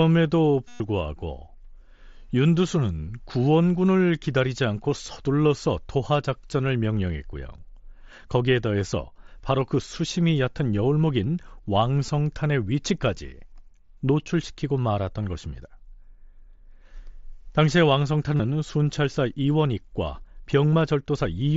그럼에도 불구하고 윤두수는 구원군을 기다리지 않고 서둘러서 토하 작전을 명령했고요. 거기에 더해서 바로 그 수심이 얕은 여울목인 왕성탄의 위치까지 노출시키고 말았던 것입니다. 당시에 왕성탄은 순찰사 이원익과 병마절도사